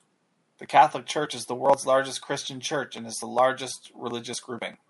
The Catholic Church is the world's largest Christian Church, and its largest religious grouping.